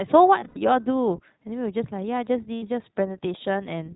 so what did you all do and then we were just like ya just this just presentation and